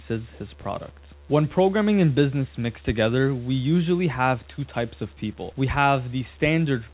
his product. When programming and business mix together, we usually have two types of people. We have the standard